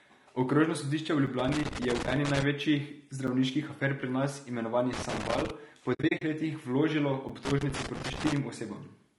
Okrožno sodišče v Ljubljani je v eni največjih zdravniških afer pri nas, imenovani Sanval, po dveh letih vložilo obtožnico proti štirim osebam.